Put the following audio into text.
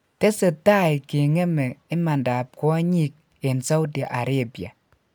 tesetai kengeme imandap kwonyik en saudi arabia.